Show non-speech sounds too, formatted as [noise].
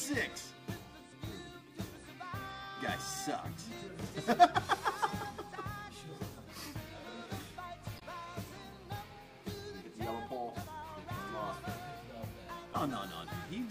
26. Guy sucks. [laughs] No, no, no, He